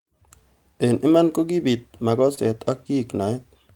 Eng iman kokibit makoset ak kiek naet.